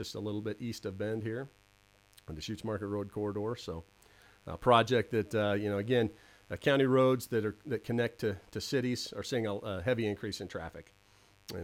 just a little bit east of Bend here on Deschutes Market Road corridor. So, a project that uh, you know again, uh, county roads that are that connect to, to cities are seeing a, a heavy increase in traffic, and